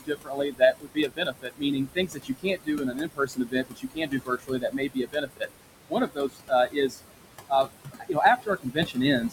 differently that would be a benefit? Meaning things that you can't do in an in-person event, but you can do virtually that may be a benefit. One of those uh, is, uh, you know, after our convention ends